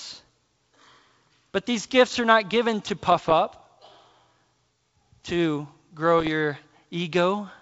But these gifts are not given to puff up, to grow your ego,